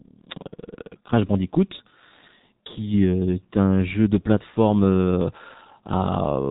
Crash Bandicoot, qui est un jeu de plateforme à,